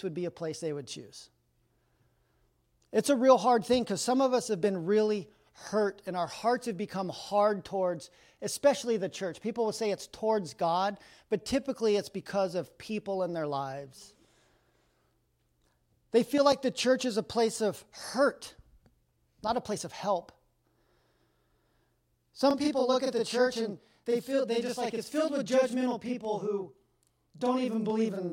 would be a place they would choose. It's a real hard thing because some of us have been really hurt and our hearts have become hard towards, especially the church. People will say it's towards God, but typically it's because of people in their lives. They feel like the church is a place of hurt, not a place of help. Some people look at the church and they feel they just like it's filled with judgmental people who don't even believe in